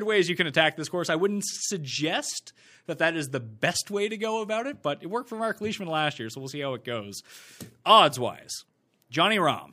ways you can attack this course. I wouldn't suggest that that is the best way to go about it, but it worked for Mark Leishman last year, so we'll see how it goes. Odds wise, Johnny Rahm